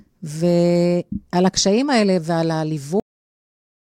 ועל הקשיים האלה ועל הליווי